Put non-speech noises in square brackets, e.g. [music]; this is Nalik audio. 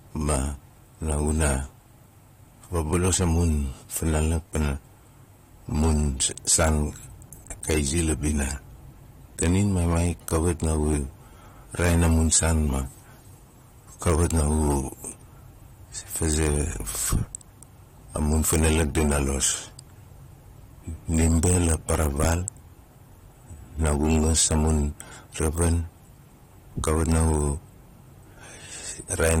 Ma naaguna fabalos a mun finaalak pana am saan ka izi la bina. Tanim maa i maai maai kawat naagui raain a mun saan ma kawat nangui [hesitation] a mun funaalak dina los. Nim mbe la paana vaal, naagu gas amun ravin kawat naagu, raain